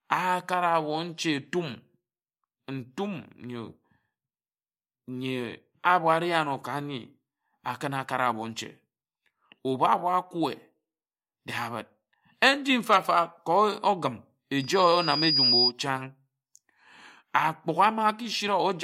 akare abo nchi etum ntum nyi abo ari ano ka anyi a kin akare abon-nche ebu ábo akwe de abid en nji mfa-mfa ka ogim eji onam a ejum o chań ábughe ama aki sire ojak